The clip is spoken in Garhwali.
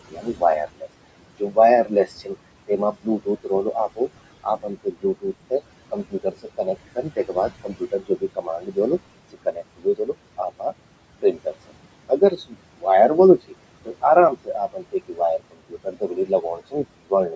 वला यानी वायरलैस। ज्वो वायरलैस छिन, तेमा ब्लूटूथ रौलू आपो। आपन ते ब्लूटूथ ते कंप्यूटर से कनेक्ट कन। तेका बाद कंप्यूटर ज्वो भी कमांड द्योलु, सी कनेक्ट व्हे जलु आपा प्रिंटर से। अगर स्वो वायर वलु चि, त आराम से आपन तेकि वायर कंप्यूटर दगड़ि लगौंण छिन, ज्वोंण